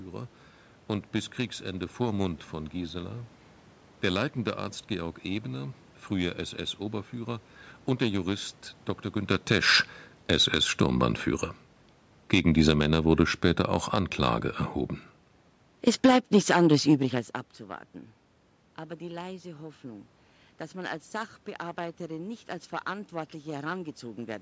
und bis Kriegsende Vormund von Gisela, der leitende Arzt Georg Ebener, früher SS-Oberführer, und der Jurist Dr. Günter Tesch, SS-Sturmbannführer. Gegen diese Männer wurde später auch Anklage erhoben. Es bleibt nichts anderes übrig, als abzuwarten aber die leise Hoffnung, dass man als Sachbearbeiterin nicht als Verantwortliche herangezogen werden